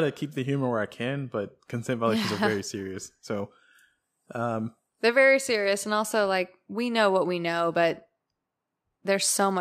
to keep the humor where I can, but consent violations yeah. are very serious. So, um, they're very serious, and also like we know what we know, but there's so